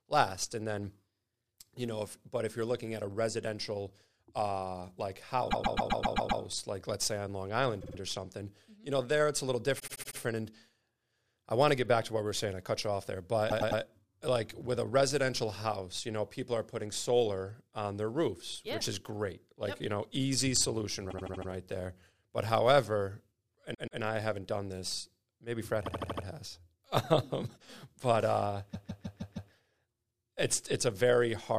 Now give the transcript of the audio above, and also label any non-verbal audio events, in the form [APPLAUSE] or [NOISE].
last. And then, you know, if but if you're looking at a residential uh, like house, like let's say on Long Island or something, mm-hmm. you know, there it's a little different. And I want to get back to what we were saying. I cut you off there, but like with a residential house, you know, people are putting solar on their roofs, yeah. which is great. Like, yep. you know, easy solution right there. But however, and I haven't done this, maybe Fred has. [LAUGHS] Um, but uh, it's it's a very hard